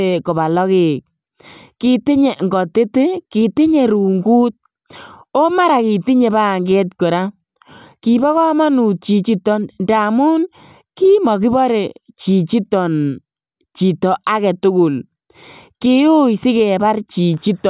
kopa loket, kitinye ng'otit, kitinye rungut ako mara kitinye panket kora. Kipo komonut chichiton ndamun kimokipore chichiton chito aketukul, kiuy sikepar chichiton